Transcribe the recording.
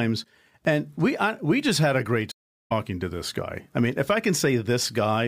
And we I, we just had a great talking to this guy. I mean, if I can say this guy